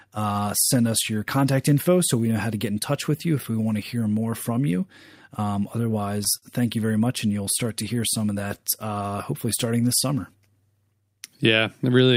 Uh, send us your contact info so we know how to get in touch with you if we want to hear more from you. Um, otherwise, thank you very much, and you'll start to hear some of that uh, hopefully starting this summer. Yeah, really